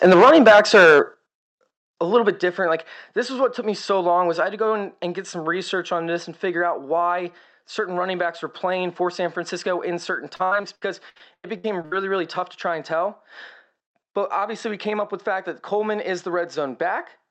and the running backs are a little bit different. Like this is what took me so long was I had to go and get some research on this and figure out why certain running backs were playing for San Francisco in certain times because it became really, really tough to try and tell. But obviously we came up with the fact that Coleman is the red zone back.